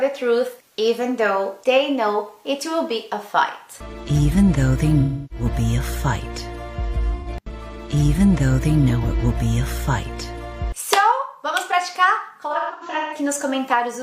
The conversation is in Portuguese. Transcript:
the truth, even though they know it will be a fight. Even though they know will be a fight. Even though they know it will be a fight. So, vamos praticar? Coloque uma frase aqui nos comentários